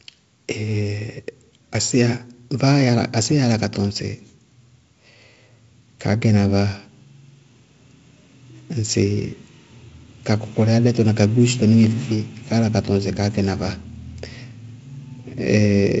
ásiya vaáa yála, ásiyá yála ka tɔŋ sɩ kaá gɛna vaáa ŋsɩ ka kɔkɔlɩyá lɛtɔ na ka gbósitɔ níŋɛ feé-feé, kaá yála ka tɔŋ sɩ kaá gɛna vaáa,